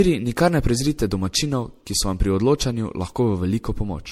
nikar ne prezrite domačinov, ki so vam pri odločanju lahko v veliko pomoč.